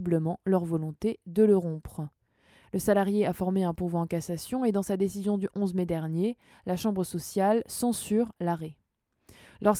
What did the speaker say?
leur volonté de le rompre. Le salarié a formé un pourvoi en cassation et dans sa décision du 11 mai dernier, la Chambre sociale censure l'arrêt. Lorsqu'un